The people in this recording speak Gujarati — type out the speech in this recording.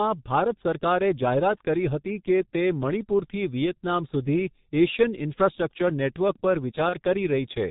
ભારત સરકારે જાહેરાત કરી હતી કે તે મણિપુરથી વિયેતનામ સુધી એશિયન ઈન્ફ્રાસ્ટ્રક્ચર નેટવર્ક પર વિચાર કરી રહી છે.